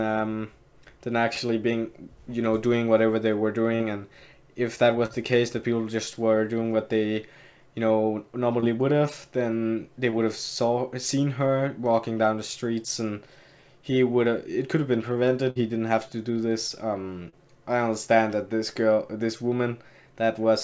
Um, than actually being you know doing whatever they were doing and if that was the case that people just were doing what they you know normally would have then they would have saw seen her walking down the streets and he would have it could have been prevented he didn't have to do this um i understand that this girl this woman that was